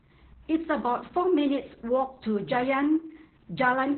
it's about four minutes' walk to Jalan